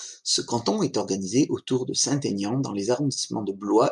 Ce canton est organisé autour de Saint-Aignan dans les arrondissements de Blois